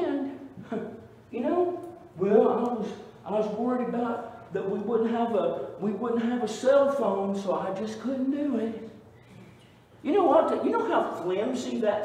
And, you know, well, I was, I was worried about that we wouldn't have a we wouldn't have a cell phone, so I just couldn't do it. You know what? You know how flimsy that